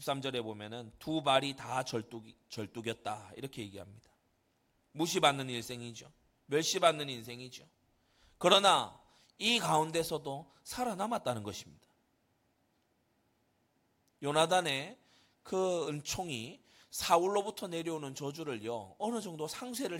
13절에 보면은 두 발이 다 절뚝 절뚝였다 이렇게 얘기합니다. 무시받는 일생이죠. 멸시받는 인생이죠. 그러나 이 가운데서도 살아남았다는 것입니다. 요나단의 그 은총이 사울로부터 내려오는 저주를요, 어느 정도 상쇄를